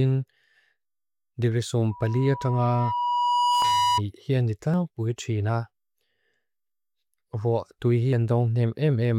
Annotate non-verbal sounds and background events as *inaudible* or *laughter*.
dirisum palia tanga song nijianita vui tina. *hesitation* Vo tuijian dong neem eem